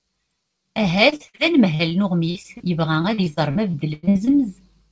ahat d anemhal n uɣmis yebɣa ad iẓer ma beddlen azemz